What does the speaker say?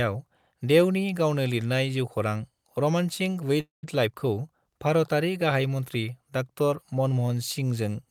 देवनि गावनो लिरनाय जिउखौरां 'रोमांसिंग विद लाइफ'खौ भारतारि गाहाय मन्त्रि डा: मनमोहन सिंहजों